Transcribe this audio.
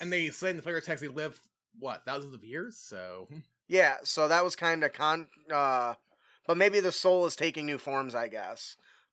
and they say in the flavor text they live what thousands of years. So hmm. yeah, so that was kind of con. Uh, but maybe the soul is taking new forms. I guess.